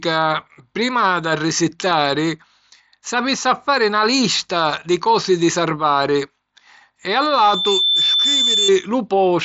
ca, prima d'arrisittari, s'avissi a fari na lista di cosi di sarvari e allatu scrìviri lu